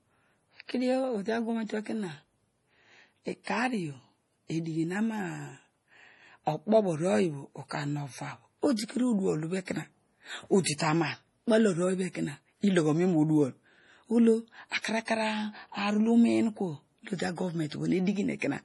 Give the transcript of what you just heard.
kedio odiagh netu ekona, ikaario edu ghina roaokpobho arooy ikar nova bho odi kerio odual obho ekona odita amaan olo arooy obho ekona iloghorony obho ekona iloghoro roodual olo akana kana aar olo uroin kua olo agovernment obho nedighina kua,